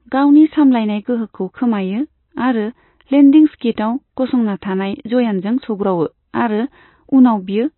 गावनि सामलायनाय गोहोखौ खोमायो आरो लेन्दिं स्किदआव गसंना थानाय जयानजों सौग्रावो आरो उनाव बियो